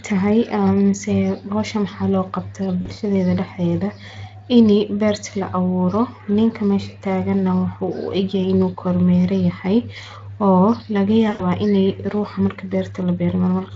egtahay mise howshan waxaa loo qabtaa bulshada dexdeeda ini beerta la abuuro, ninka meesha taagan wuxuu u eg yahay inuu kor meera yahay oo laga yaaba in ruuxa marka beerta labeerayo marmarka